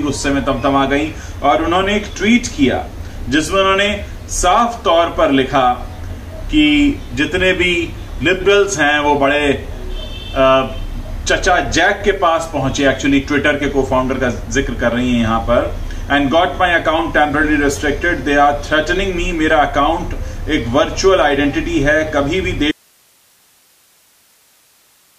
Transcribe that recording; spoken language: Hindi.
गुस्से में आ गई और उन्होंने एक ट्वीट किया जिसमें उन्होंने साफ तौर पर लिखा कि जितने भी लिबरल्स हैं वो बड़े चचा जैक के पास पहुंचे एक्चुअली ट्विटर के को फाउंडर का जिक्र कर रही हैं यहां पर and got my account temporary restricted they are threatening me मेरा अकाउंट एक वर्चुअल आइडेंटिटी है कभी भी देश